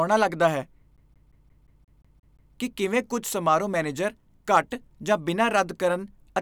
ਲੱਗਦਾ ਹੈ ਕਿ ਕਿਵੇਂ ਕੁਝ ਸਮਾਰੋਹ ਮੈਨੇਜਰ ਘੱਟ ਜਾਂ ਬਿਨਾਂ ਰੱਦ ਕਰਨ ਅਤੇ ਰਿਫੰਡ ਨੀਤੀਆਂ ਦੇ ਨਾਲ